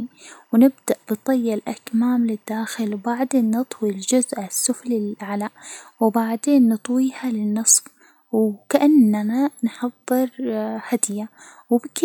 ونبدأ بطي الأكمام للداخل، وبعدين نطوي الجزء السفلي للأعلى، وبعدين نطويها للنصف، وكأننا نحضر هدية، وبكذا